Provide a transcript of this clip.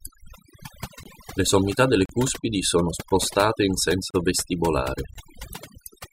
Le sommità delle cuspidi sono spostate in senso vestibolare.